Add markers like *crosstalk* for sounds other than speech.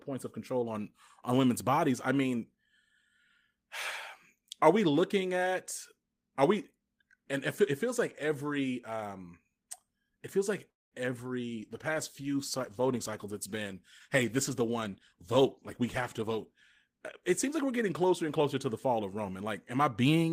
points of control on on women's bodies. I mean, *sighs* are we looking at? Are we and it, feels like every um it feels like every the past few voting cycles it's been hey this is the one vote like we have to vote uh, it seems like we're getting closer and closer to the fall of rome and like am i being